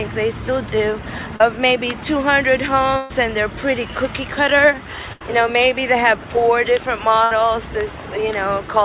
think they still do, of maybe 200 homes and they're pretty cookie cutter. You know, maybe they have four different models, this, you know, called